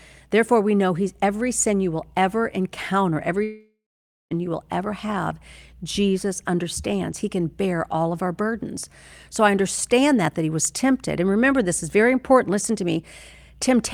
Therefore, we know he's every sin you will ever encounter, every you will ever have, Jesus understands. He can bear all of our burdens. So I understand that, that he was tempted. And remember, this is very important. Listen to me.